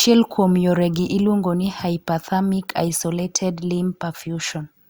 Achiel kuom yoregi iluongo ni 'hyperthermic isolated limb perfusion'.